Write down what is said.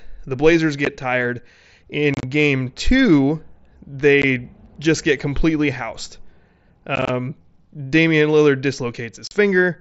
The Blazers get tired. In game two, they just get completely housed. Um, Damian Lillard dislocates his finger